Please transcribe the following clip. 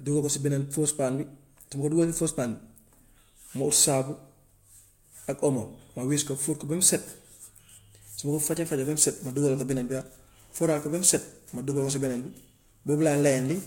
dugal ko si beneen first paan bi. Su ma ko dugalee si first paan bi, ma ut saabu ak omo ma wis ko fóot ko ba mu set. Su ma ko feete fete ba mu set ma dugal ko beneen bi ak fóotaat ko ba mu set ma dugal ko si beneen bi, boobu laay leyandi,